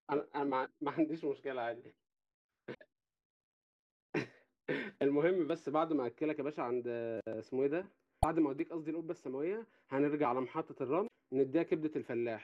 انا انا ما ما عنديش مشكلة عادي المهم بس بعد ما اكلك يا باشا عند اسمه ايه ده بعد ما اوديك قصدي القبة السماوية هنرجع على محطة الرمل نديها كبدة الفلاح